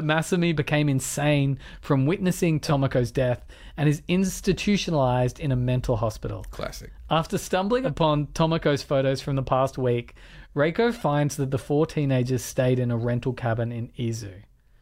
Masumi became insane from witnessing Tomoko's death and is institutionalized in a mental hospital. Classic. After stumbling upon Tomoko's photos from the past week, Reiko finds that the four teenagers stayed in a rental cabin in Izu.